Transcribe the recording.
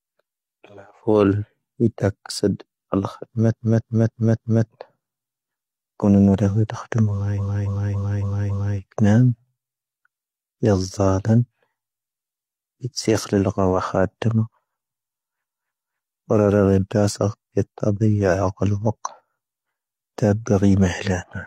ʻⵉⴷⴰⴽ ʾⴰⵙⴰⴷ ʻⴰⵍ ʻⴰⴽⵎⴰⴷ ʻⴰⴽⵀⵜⵓⵎ ʻⴰ'ⵉⴽⵏⴰⵎ ʻⵍʻⵉⵣⵅⴰⵍⴰⵏ ʻⵉⵜ ʻⵙʻⴰⴽⵀⵍ ʻⴰⵍ ʻⵡⴰⴽⴰⴷ ʻⵜⵓⵎⴱⵓ,. ڈⴰⵔⴰⵍⴰ ڈⴰⵙⵅ ڈⵜⴰⴱڈیⴰ ڈⴰⵡڑⵍ ڈⵇ. ڈⴰⴷڈⵔی ڈⵎⵃⵍⴰⵏ.